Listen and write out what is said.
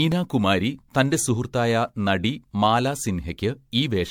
മീനാ കുമാരി തന്റെ സുഹൃത്തായ നടി മാലാ സിൻഹയ്ക്ക് ഈ വേഷം